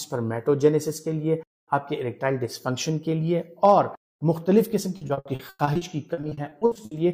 spermatogenesis के लिए आपके इरेक्टाइल डिस्फंक्शन के लिए और मुख्तलिफ किस्म के जो आपकी ख्वाहिश की कमी है उसके लिए